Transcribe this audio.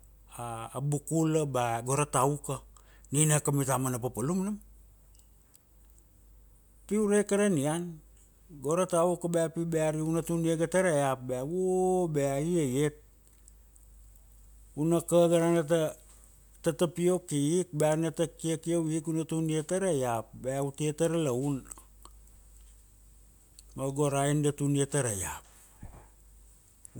a bukula, ba go ra tauka nina ka mita mana papalum nam, pi ure ke ra nian. Go ra tauka bea pi bea ari una tun ia ga ta ra iap bea oh bea iaiat. U na ka ga ra na ta, ta tapiok ik bea ana ta kiakiau ik u na tun ia ta ra iap bea u tia tar laun. Ma go ra a en da tun ia ta ra iap,